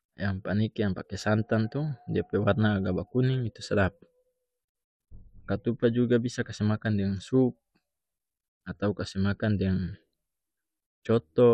ayam paniki yang pake santan tu dia pe warna agak bakuning itu sadap katupa juga bisa kas makan deng sup atau kas makan deng coto